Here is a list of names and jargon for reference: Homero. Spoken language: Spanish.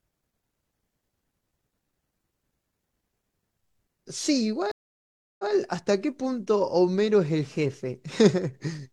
Sí, igual, ¿hasta qué punto Homero es el jefe?